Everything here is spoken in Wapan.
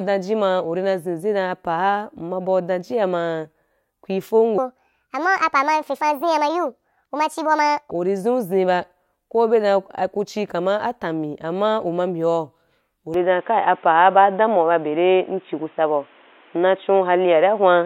danji ma uri na zinzi dan apa’ha, uma bau danji’a ma ku ri fokon? Amma apa ma fin fɛ azin ma yu, uma chi bau ma, uri zinzi ba, ko be dan kuchi, kamar atami, amma uma byeu uri dan kai! Apa’ a ba’ a damuwa ba beri ichi kusa ba, nna chon halim wari ahun